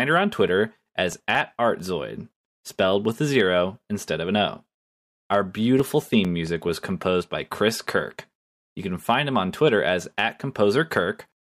her on Twitter as at Artzoid, spelled with a zero instead of an O. Our beautiful theme music was composed by Chris Kirk. You can find him on Twitter as at Composer Kirk